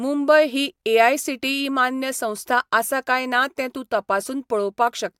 मुंबय ही एआयसीटीई मान्य संस्था आसा काय ना तें तूं तपासून पळोवपाक शकता?